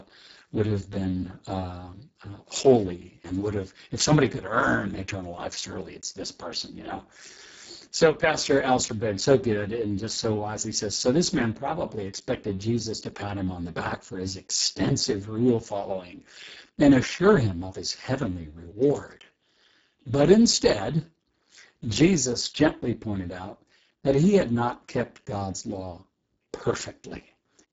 would have been uh, uh holy and would have if somebody could earn eternal life, surely it's this person, you know. So, Pastor Alistair Begg, so good and just so wise, he says, So, this man probably expected Jesus to pat him on the back for his extensive rule following and assure him of his heavenly reward. But instead, Jesus gently pointed out that he had not kept God's law perfectly.